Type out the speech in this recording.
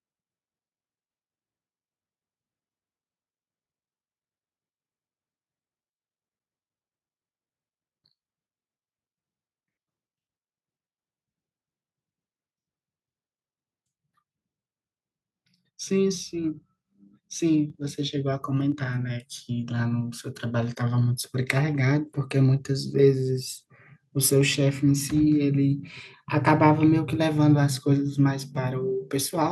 Sim, sim. Sim, você chegou a comentar, né, que lá no seu trabalho estava muito sobrecarregado, porque muitas vezes o seu chefe em si, ele acabava meio que levando as coisas mais para o pessoal,